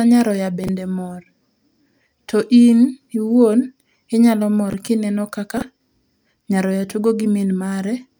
nyaroya bende mor. To in iwuon inyalo mor kineno kaka nyaroya tugo gi min mare